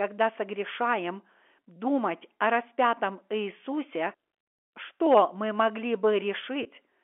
когда согрешаем, думать о распятом Иисусе, что мы могли бы решить